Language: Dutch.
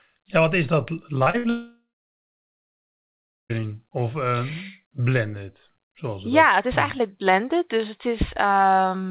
Ja, wat is dat live e-learning of ehm, blended? ja, het is eigenlijk blended. Dus het is ehm,